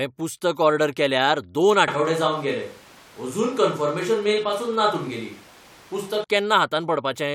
पुस्तक ऑर्डर केल्यार दोन आठवडे जावन गेले, अजून कन्फर्मेशन मेल पासून ना तुमगेली. पुस्तक केन्ना हातांत पडपाचें?